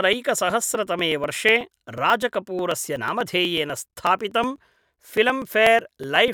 वर्षे राजकपूरस्य नामधेयेन स्थापितं फिल्मफेयर्